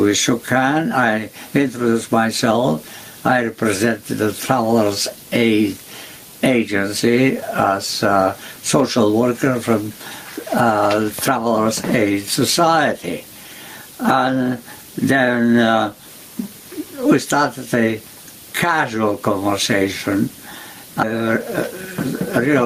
We shook hands. I introduced myself. I represented the Travelers Aid agency as a social worker from uh, Travelers Aid Society. And then uh, we started a casual conversation. I uh,